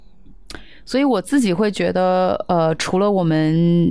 所以我自己会觉得，呃，除了我们